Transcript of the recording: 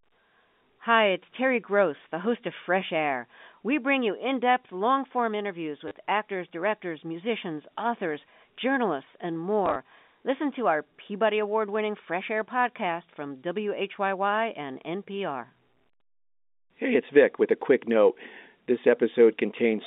Hi, it's Terry Gross, the host of Fresh Air. We bring you in depth, long form interviews with actors, directors, musicians, authors, journalists, and more. Listen to our Peabody Award winning Fresh Air podcast from WHYY and NPR. Hey, it's Vic with a quick note. This episode contains